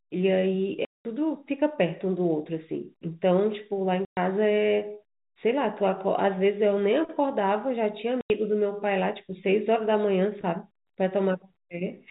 E aí é tudo fica perto um do outro, assim. Então, tipo, lá em casa é, sei lá, tu aco- às vezes eu nem acordava, já tinha amigo do meu pai lá, tipo, seis horas da manhã, sabe? Pra tomar café.